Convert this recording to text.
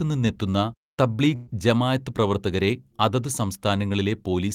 നിന്നെത്തുന്ന തബ്ലീഗ് ജമാഅത്ത് പ്രവര്‍ത്തകരെ അതത് സംസ്ഥാനങ്ങളിലെ പൊലീസ്